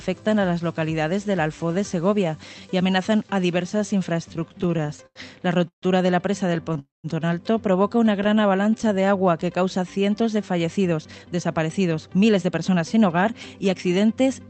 afectan a las localidades del alfo de Segovia y amenazan a diversas infraestructuras. La rotura de la presa del Pontón Alto provoca una gran avalancha de agua que causa cientos de fallecidos, desaparecidos, miles de personas sin hogar y accidentes